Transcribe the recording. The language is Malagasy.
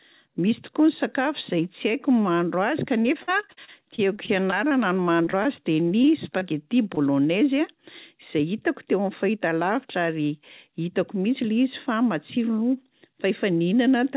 Misy tokoa ny sakafo zay tsy haiko ny mahandro azy kanefa tiako hianarana ny mahandro azy de ny spaghetti bolognaise a, zay hitako teo amin'ny fahitalavitra ary hitako mihitsy le izy fa matsiro fa efa nihinana